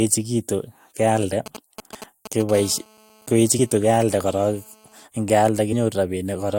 koechikitu, kealde, kepaish koechikitu kealde korok, ngealde kenyoru rapinik kora,